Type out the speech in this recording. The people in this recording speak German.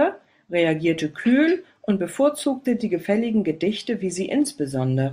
reagierte kühl und bevorzugte die gefälligen Gedichte, wie sie insbes.